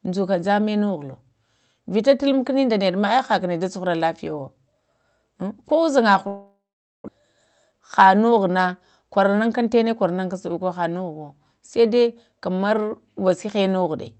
ŋduka jamma nuhulo vita talumun kuni da nəɗa ma əbh hakani da cu hura lafiyo, ah ko uzanga ha nohana kwara nunka intana, kwara-nunka an suɗoko hanoho saidai kamar nasiha nuhaɗa